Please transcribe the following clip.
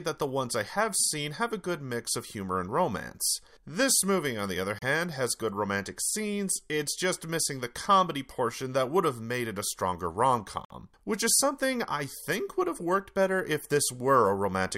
that the ones I have seen have a good mix of humor and romance. This movie, on the other hand, has good romantic scenes, it's just missing the comedy portion that would have made it a stronger rom-com. Which is something I think would have worked better if this were a romantic